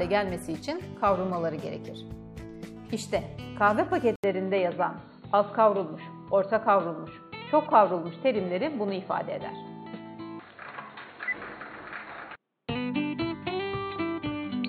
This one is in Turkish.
gelmesi için kavrulmaları gerekir. İşte kahve paketlerinde yazan az kavrulmuş, orta kavrulmuş, çok kavrulmuş terimleri bunu ifade eder.